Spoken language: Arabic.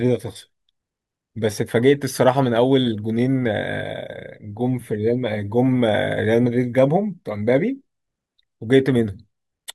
هتخسر بس اتفاجئت الصراحة من أول جونين آه، جم في ريال جم آه، ريال مدريد جابهم بتوع مبابي وجيت منهم